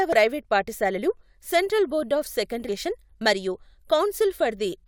చాలావరకు ప్రైవేట్ పాఠశాలలు central board of secondary education, మరియు కౌన్సిల్ ఫర్ ది